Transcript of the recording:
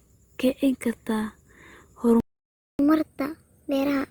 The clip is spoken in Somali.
kicin kartaa horumarinta beeraha.